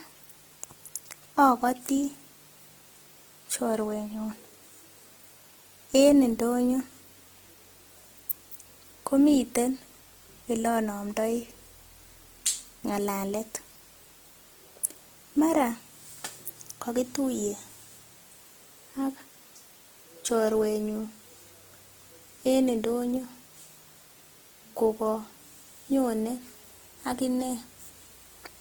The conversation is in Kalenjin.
Okoti choruenyun en indonyo komiten elonomdoi ngalalet mara kokituye ak choruenyun en indonyo kokonyonen akine